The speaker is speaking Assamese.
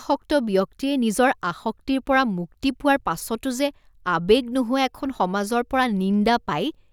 আসক্ত ব্যক্তিয়ে নিজৰ আসক্তিৰ পৰা মুক্তি পোৱাৰ পাছতো যে আৱেগ নোহোৱা এখন সমাজৰ পৰা নিন্দা পাই